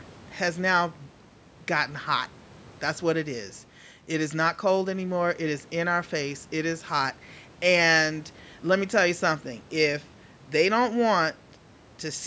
has now gotten hot. That's what it is. It is not cold anymore. It is in our face. It is hot. And let me tell you something. If they don't want to